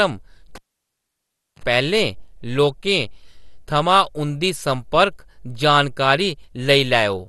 पैह्‌‌‌लें लोकें थमां उंʼदी संपर्क जानकारी लेई लैओ।